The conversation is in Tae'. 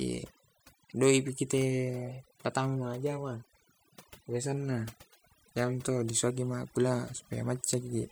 pake due ki te matamba majama biasanna. Iyamto disoaki makkullia supaya maccaki